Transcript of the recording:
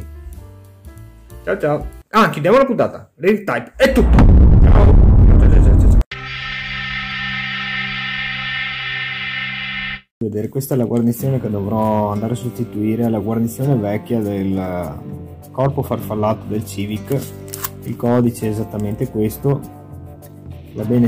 ciao ciao ah chiudiamo la puntata type è tutto ciao, ciao, ciao. Vedere, questa è la guarnizione che dovrò andare a sostituire alla guarnizione vecchia del eh, corpo farfallato del Civic. Il codice è esattamente questo, va bene